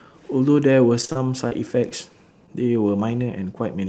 although there were some side effects they were minor and quite